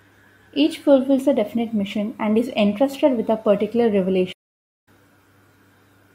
Each fulfills a definite mission, and is entrusted with a particular revelation.